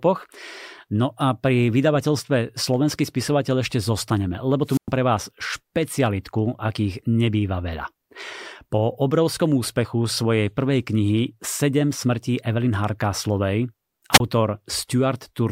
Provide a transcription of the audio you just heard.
No a pri vydavateľstve Slovenský spisovateľ ešte zostaneme, lebo pre vás špecialitku, akých nebýva veľa. Po obrovskom úspechu svojej prvej knihy 7 smrti Evelyn Harka Slovej Autor Stuart